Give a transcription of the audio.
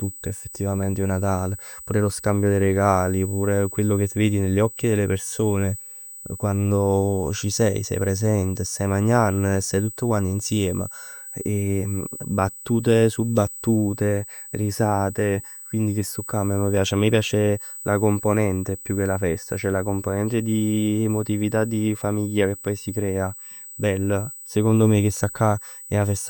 tutte effettivament è 'o Natal. Pure lo scambio dei regali, oppure quello che vedi negli occhi delle persone quando ci sei, sei presente. Staj magnann e stat tutt quant insieme. Battute su battute, risate, quindi chest'ccà a me m' piace. A me m' piace la componente più che la festa. Mi piace la componente di emotività e di famiglia che poi si crea. Bell. Secondo me chesta'ccà è 'a festa